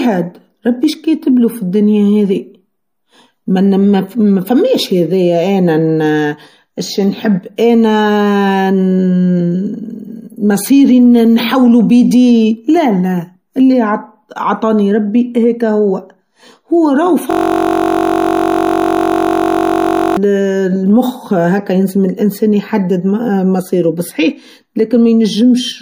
واحد ربي إيش كاتب له في الدنيا هذي ما فميش هذي أنا اشي نحب أنا مصيري نحاوله بيدي لا لا اللي عطاني ربي هيك هو هو رأوه فمه بالمخ هكا لازم الانسان يحدد مصيره بصحيح لكن مينجمش